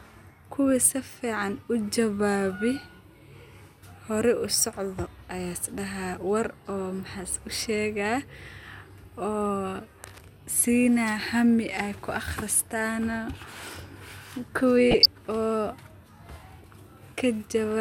kuwa sufican u jawabay hori u socda Aya isdaha war maxas u sheegah oo siinah haami ay ku aqahristaan kuwee oo kajawabi